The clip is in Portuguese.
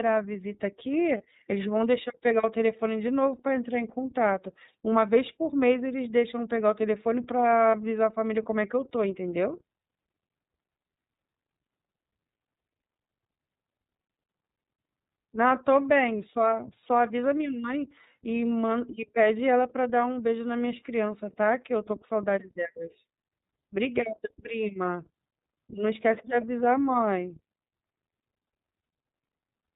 a visita aqui, eles vão deixar eu pegar o telefone de novo para entrar em contato. Uma vez por mês eles deixam eu pegar o telefone para avisar a família como é que eu tô, entendeu? Não, tô bem. Só, só avisa minha mãe e, man, e pede ela para dar um beijo nas minhas crianças, tá? Que eu tô com saudade delas. Obrigada, prima. Não esquece de avisar a mãe.